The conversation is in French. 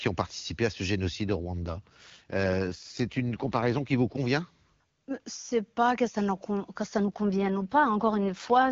qui ont participé à ce génocide au Rwanda. C'est une comparaison qui vous convient c'est pas que ça, nous, convienne ou pas. Encore une fois,